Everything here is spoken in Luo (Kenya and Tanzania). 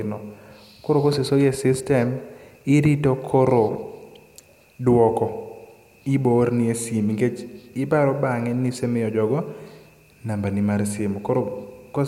no. Koro kosesoyi e system irito koro duoko ibo or ni e sime. Nikech iparo bang'e nisemiyo jogo namba ni mar sime. Koro